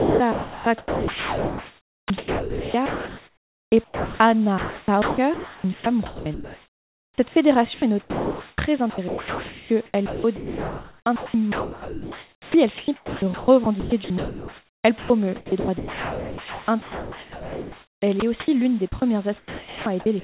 Tsola Drakoïcheva, une femme bulgare, et par Anna Pauker, une femme roumaine. Cette fédération est notamment très intéressante puisque elle est au départ intimement communiste, puis elle finit par se revendiquer du mouvement. Elle promeut les droits des femmes à l'échelle internationale. Elle est aussi l'une des premières à aider les